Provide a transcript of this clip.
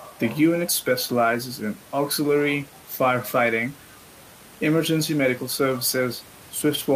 The unit specialises in auxiliary fire fighting, emergency medical services, swiftwater